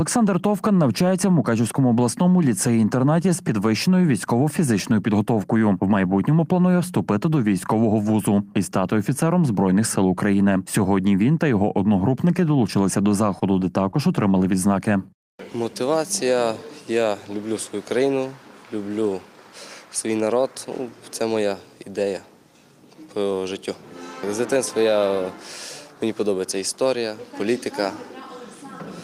Олександр Товкан навчається в Мукачівському обласному ліцеї-інтернаті з підвищеною військово-фізичною підготовкою. В майбутньому планує вступити до військового вузу і стати офіцером збройних сил України. Сьогодні він та його одногрупники долучилися до заходу, де також отримали відзнаки. Мотивація. Я люблю свою країну, люблю свій народ. Ну, це моя ідея по життю. З дитинства я, мені подобається історія, політика.